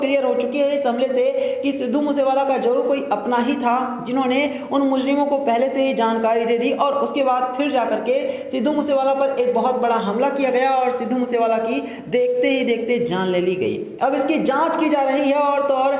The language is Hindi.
क्लियर हो चुकी है इस हमले से कि सिद्धू मूसेवाला का जरूर कोई अपना ही था जिन्होंने उन मुजरिमों को पहले से ही जानकारी दे दी और उसके बाद फिर जा करके सिद्धू मूसेवाला पर एक बहुत बड़ा हमला किया गया और सिद्धू मूसेवाला की देखते ही देखते जान ले ली गई अब इसकी जांच की जा रही है और तो और